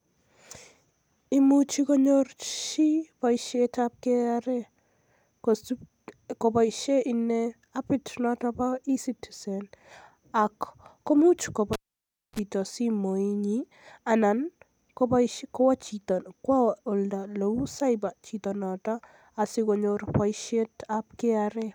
Imuche konyor chi boisiet nebo KRA koboisien apit nebo eCitizen ako imuch koboisien chito simoit nyin anan kowo chito cyber asikonyor boisiet ab KRA,